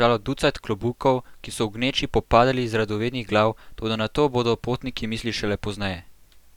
ležalo ducat klobukov, ki so v gneči popadali z radovednih glav, toda na to bodo potniki mislili šele pozneje.